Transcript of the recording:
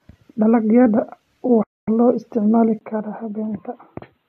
Dalagyada waxaa loo isticmaali karaa habaynta.